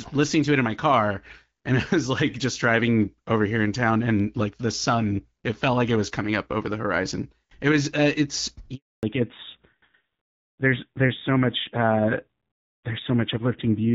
listening to it in my car and i was like just driving over here in town and like the sun it felt like it was coming up over the horizon it was uh, it's like it's there's there's so much uh there's so much uplifting beauty